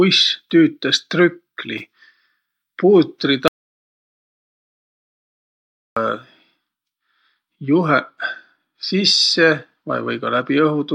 Kuis tüütäs trükli? Puutri tulõ juheq sisse vai või ka läbi õhu